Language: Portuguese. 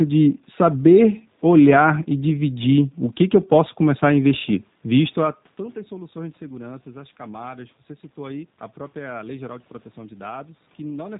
de saber olhar e dividir o que, que eu posso começar a investir, visto a tantas soluções de seguranças, as camadas. Você citou aí a própria Lei Geral de Proteção de Dados, que não